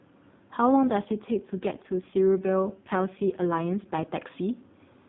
How Long Does IT Take to get to Cerebral Palsy Alliance By Taxi